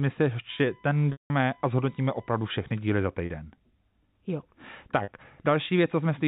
my se ještě ten dáme a zhodnotíme opravdu všechny díly za týden. Jo. Tak, další věc, co jsme